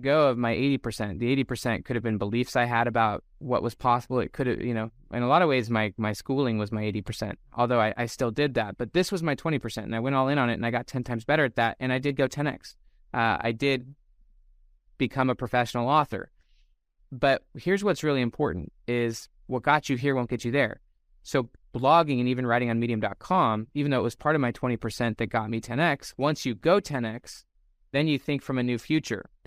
go of my 80%. The 80% could have been beliefs I had about what was possible. It could have, you know, in a lot of ways, my, my schooling was my 80%, although I, I still did that. But this was my 20%. And I went all in on it and I got 10 times better at that. And I did go 10x. Uh, I did become a professional author. But here's what's really important is what got you here won't get you there. So blogging and even writing on medium.com, even though it was part of my 20% that got me 10x, once you go 10x, then you think from a new future.